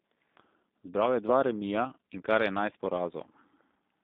Zbral je dva remija in kar enajst porazov.